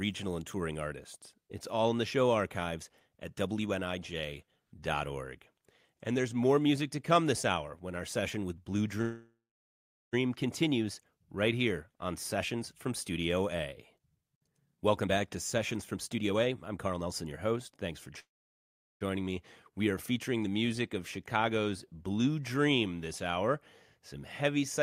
regional and touring artists. It's all in the show archives at WNIJ.org. And there's more music to come this hour when our session with Blue Dream continues right here on Sessions from Studio A. Welcome back to Sessions from Studio A. I'm Carl Nelson, your host. Thanks for joining me. We are featuring the music of Chicago's Blue Dream this hour. Some heavy